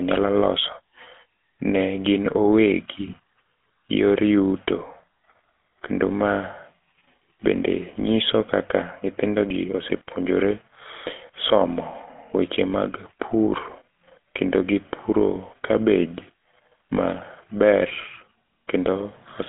nyalo loso negin owegi yor yuto, kendo ma bende nyiso kaka nyithindogi osepuonjore somo weche mag pur, kendo gipuro kabej maber, kendo